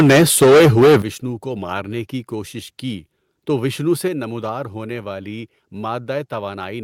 نے سوئے ہوئے وشنو کو مارنے کی کوشش کی تو وشنو سے نمودار ہونے والی مادہ توانائی